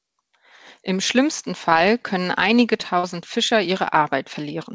Im schlimmsten Fall können einige Tausend Fischer ihre Arbeit verlieren.